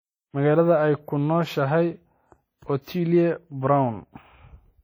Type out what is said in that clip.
Magaaladee ayay ku nooshahay otile brown?